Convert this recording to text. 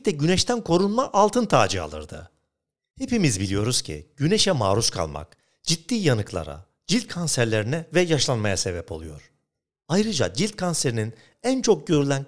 güneşten korunma altın tacı alırdı. Hepimiz biliyoruz ki güneşe maruz kalmak ciddi yanıklara, cilt kanserlerine ve yaşlanmaya sebep oluyor. Ayrıca cilt kanserinin en çok görülen